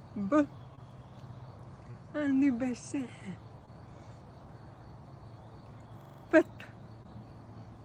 Bon Anne Bassin. Pat.